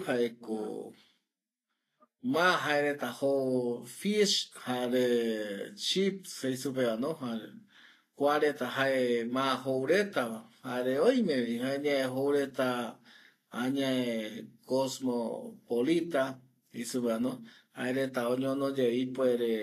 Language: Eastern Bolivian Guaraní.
jae fish jei supe reta va jare oime vi añae joureta cosmopolitan